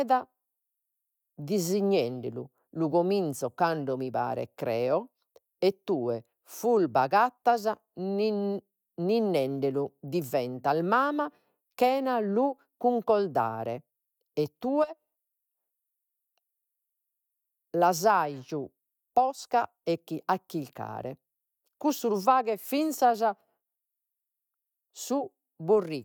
meda dissignendelu, lu cominzo cando mi paret creo, e tue furba agattas ninnendelu diventas mama chena lu cuncordare, e tue lu posca a chircare. Cussu lu faghet finzas su burriccu